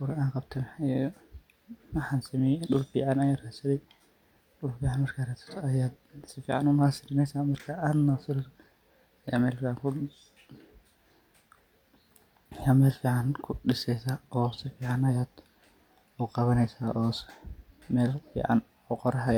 hori anqabtoh waxay aheeyt waxan sameeyibdul fican Aya ratsathi markn dul fican ratsathi Aya sufican u nursery neysah marka nuseresoh Aya meel fican kudireysah sufican Aya u Qawneysah meel fican oo Qoorax